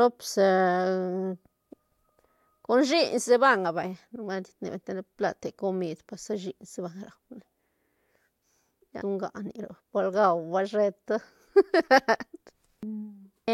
ropsi con shiñsi banga vay nubuelt siet ne banga lo te plan comid pasi shiñ si banga rau ne su nga nic roc bal gau bal sheta